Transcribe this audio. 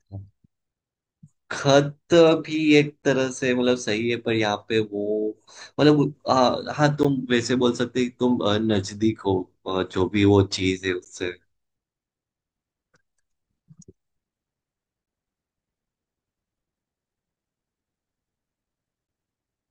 खत भी एक तरह से मतलब सही है पर यहाँ पे वो मतलब आ, हाँ तुम वैसे बोल सकते हो कि तुम अ, नजदीक हो अ, जो भी वो चीज है उससे